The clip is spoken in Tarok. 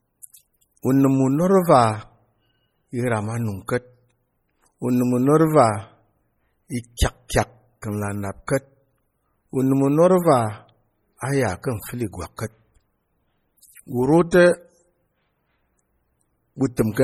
unəm u noro va i ram anung ka̱t, unoro va i kikyak ka̱ nlà nnap nlà ka̱t. Unəm u noro va a yà ka̱ nfəl ìgwak ka̱t, uro te ɓu təm ka̱